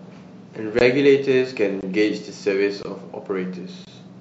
and regulators can gauge the service of operators